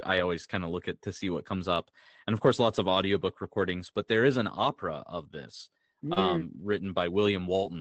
I always kind of look at to see what comes up. And of course, lots of audiobook recordings, but there is an opera of this um, mm. um, written by William Walton.